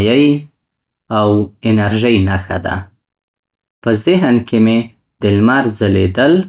او انرژۍ نښه ده. په ذهن کې مې د لمر ځلیدل